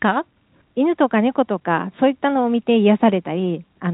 か犬とか猫とかそういったのを見て癒されたりあ